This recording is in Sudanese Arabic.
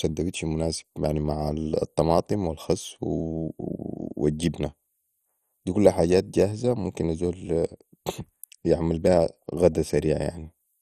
سندوتش مناسب يعني مع الطماطم والخس والجبنة دي كلها حجات جاهزة ممكن الزول يعمل بيها غدا سريع يعني